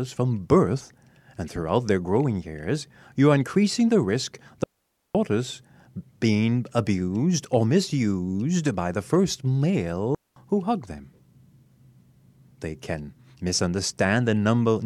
from birth and throughout their growing years, you are increasing the risk that daughters being abused or misused by the first male who hug them. They can misunderstand the